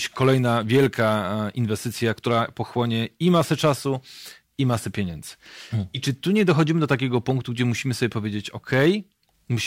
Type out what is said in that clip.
kolejna wielka e, inwestycja, która pochłonie i masę czasu, i masę pieniędzy. Hmm. I czy tu nie dochodzimy do takiego punktu, gdzie musimy sobie powiedzieć, OK, Musimy